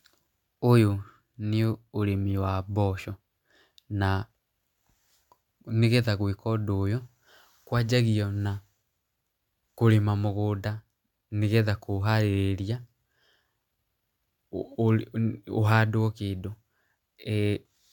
Ũyũ nĩ ũrĩmi wa mboco. Na nĩgetha gwĩka ũndũ ũyũ, kwanjagio na kũrĩma mũgũnda nĩ getha kũũharĩrĩria ũhandwo kĩndũ,